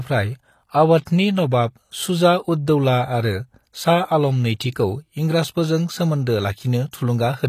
अवधनि नवाब शुजा-उद-दौला आरो शाह आलम नैथिखौ इंराजफोरजों सोमोन्दो लाखिनो थुलुंगा